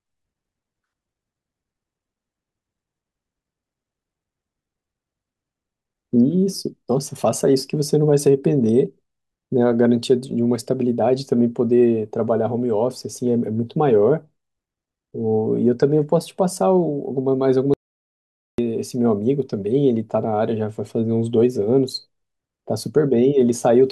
Isso, nossa, faça isso que você não vai se arrepender. né, a garantia de uma estabilidade, também poder trabalhar home office, assim, é, é muito maior. O, e eu também eu posso te passar o- alguma, mais algumas sobre esse meu amigo também, ele está na área já vai fazer uns dois anos, tá super bem, ele saiu